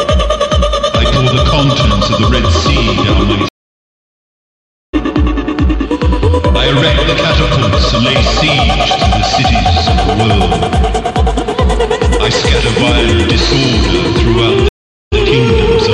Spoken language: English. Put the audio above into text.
erect catapults lay siege to the cities of the world. I scatter violent disorder throughout the kingdoms